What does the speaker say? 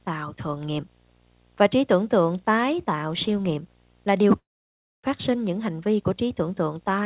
tạo thượng nghiệm. Và trí tưởng tượng tái tạo siêu nghiệm là điều phát sinh những hành vi của trí tưởng tượng tái